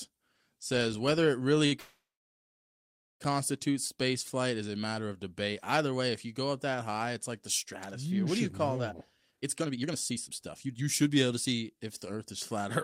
says whether it really constitutes space flight is a matter of debate. Either way, if you go up that high, it's like the stratosphere. You what do you call know. that? It's gonna be you're gonna see some stuff. You you should be able to see if the Earth is flat or